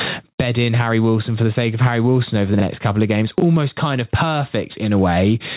bed in Harry Wilson for the sake of Harry Wilson over the next couple of games. Almost kind of perfect in a way